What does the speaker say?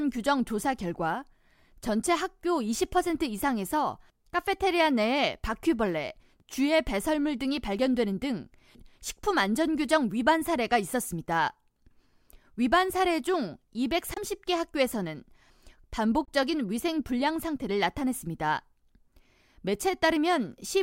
규정 조사 결과 전체 학교 20% 이상에서 카페테리아 내에 바퀴벌레, 주의 배설물 등이 발견되는 등 식품 안전 규정 위반 사례가 있었습니다. 위반 사례 중 230개 학교에서는 반복적인 위생 불량 상태를 나타냈습니다. 매체에 따르면 시